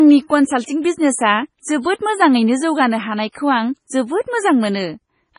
आंनि कन्सालटिं बिजनेसआ जोबोद मोजाङैनो जौगानो हानायखौ आं जोबोद मोजां मोनो,